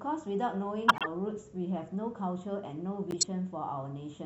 because without knowing our roots we have no culture and no vision for our nation